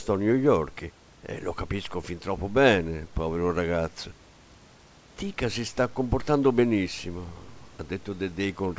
a New York. E lo capisco fin troppo bene, povero ragazzo. Tica si sta comportando benissimo, ha detto Dede con